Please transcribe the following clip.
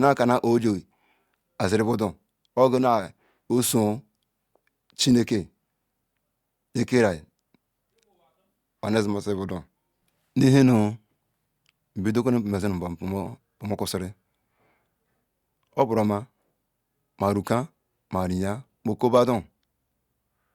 inakenal or yaziri bodun or ya gal nu suru chineke yin karal onu simasi budon nuhin nu nbedo kwen pal woquosiri oboroma marukan mari yin oko ba don